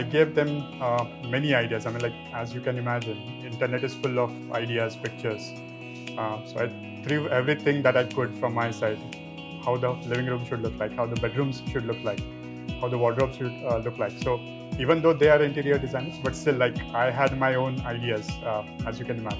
gave them uh, many ideas. I mean, like as you can imagine, internet is full of ideas, pictures. Uh, so I threw everything that I could from my side. How the living room should look like, how the bedrooms should look like, how the wardrobes should uh, look like. So even though they are interior designers, but still, like I had my own ideas, uh, as you can imagine.